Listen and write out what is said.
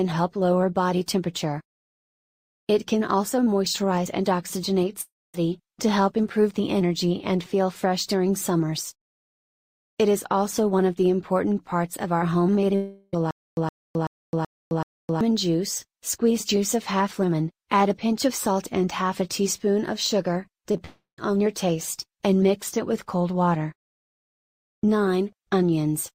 help lower body temperature. It can also moisturize and oxygenates body, to help improve the energy and feel fresh during summers. It is also one of the important parts of our homemade electrolyte. lemon juice, squeeze juice of half lemon, add a pinch of salt and half a teaspoon of sugar, depending on your taste, and mix it with cold water. 9. Onions.